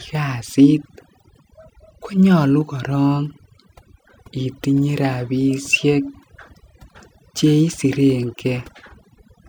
kasit konyolu korong itinye rabishek cheisirenge,